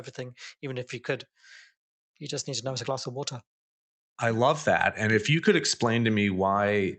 everything, even if you could. You just need to know it's a glass of water. I love that. And if you could explain to me why